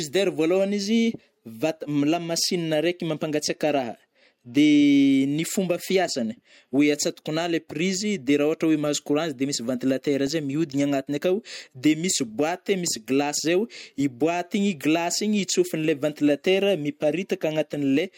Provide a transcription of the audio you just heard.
vôlôhagny izy vata - lamasigniny araiky mampangatsiaka raha, de ny fomba fiasanai oe atsatokonô le prizy de rah ôhatra oe mahazo courant izy de misy ventilatera zay mihodigny agnatiny akao de misy boity misy glasy zaio, io boity igny glasy igny i tsôfinle ventilatera miparitaka agnatinle